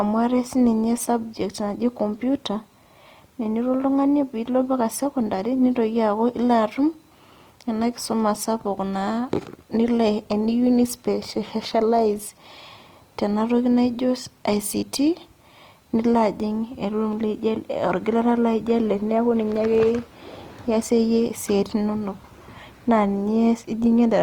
amu eetae sininye subject naji computer, nenilo oltung'ani pilo mpaka secondary, nintoki aku ilo atum enakisuma sapuk naa nilo eniyieu ni specialise ,tenatoki naijo ICT, nilo ajing orgilata laijo ele neeku ninye ake iasie yie isiaitin inonok. Na ninye ijing'ie